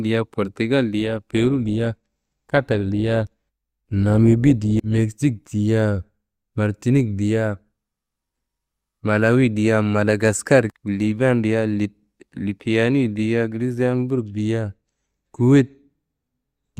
diyea, Portigal diyea, Peru diyea, Katar diyea, Namibi diyea, Mekzik diyea, Martinik diyea, Malawuyi diyea, Madagaskar gulli, Liban diyea, Lit- Litiyani diyea, Likzemburk diyea, Kuwet